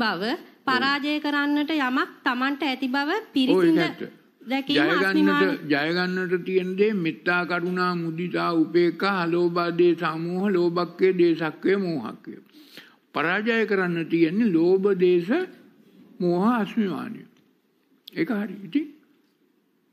බව, පරාජය කරන්නට යමක් Tamanට ඇති බව පිරිසිඳ ජයගන්නට ජයගන්නට තියෙන්දේ මෙත්තා කරුණා මුදිතා උපේකා හලෝබාදේ සමූහ ලෝභක්කේ දේශක්කය මෝහක්කය. පරාජය කරන්න තියෙන්නේ ලෝභ දේශ මෝහ අස්මිමානය. ඒක හරි ඉති